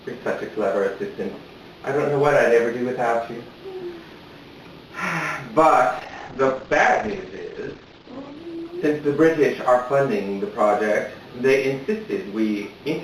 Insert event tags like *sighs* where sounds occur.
You're such a clever assistant. I don't know what I'd ever do without you. Mm. *sighs* But the British are funding the project, they insisted we